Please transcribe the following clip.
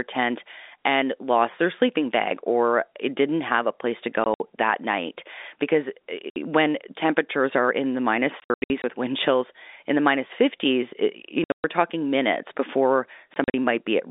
tent and lost their sleeping bag or it didn't have a place to go that night. Because eh, when temperatures are in the minus 30s with wind chills in the minus 50s, eh, you know, we're talking minutes before somebody might be at